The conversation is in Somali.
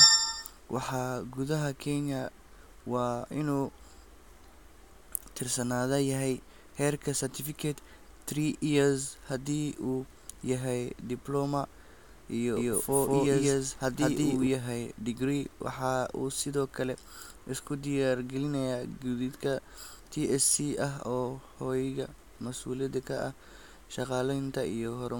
ah gudaha Kenya, waa inuu barto cilmiga macallinimada ugu yaraan muddo two years ah haddii uu yahay heerka certificate, three years haddii uu yahay diploma, iyo four years haddii uu yahay degree. Waxa uu sidoo kale iska diiwaangeliyaa guddiga TSC oo ah hay’adda mas’uulka ka ah shaqaaleynta iyo